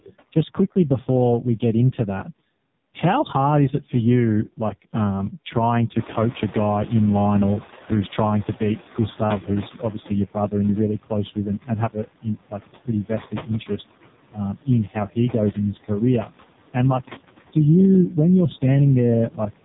just quickly before we get into that, how hard is it for you, like um, trying to coach a guy in Lionel who's trying to beat Gustav, who's obviously your brother and you're really close with, and, and have a in, like a pretty vested interest um, in how he goes in his career, and like do you when you're standing there like